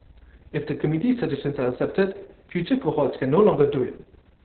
if the committee's suggestions are accepted future cohorts can no longer do IT